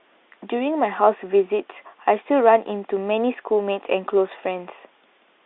during my house visits I still run into many schoolmates and close friends